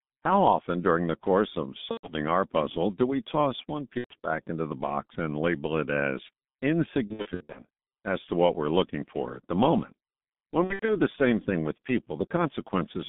How often during the course of solving our puzzle do we toss one piece back into the box and label it as insignificant as to what we're looking for at the moment? When we do the same thing with people, the consequences